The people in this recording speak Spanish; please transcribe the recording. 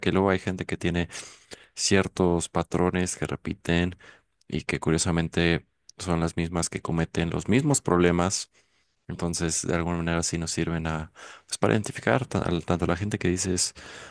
que luego hay gente que tiene ciertos patrones que repiten y que curiosamente son las mismas que cometen los mismos problemas. Entonces, de alguna manera sí nos sirven a, pues, para identificar ta- al- tanto a la gente que dices,